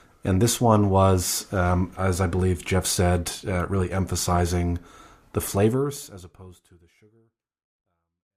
And this one was, um, as I believe Jeff said, uh, really emphasizing the flavors as opposed to the sugar. Um,